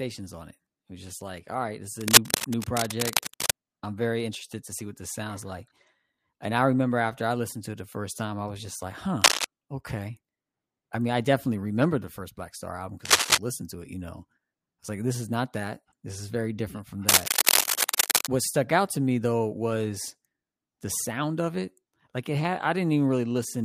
on it. It was just like, all right, this is a new new project. I'm very interested to see what this sounds like. And I remember after I listened to it the first time, I was just like, huh, okay. I mean, I definitely remember the first Black Star album because I still listen to it, you know. It's like this is not that. This is very different from that. What stuck out to me though was the sound of it. Like it had I didn't even really listen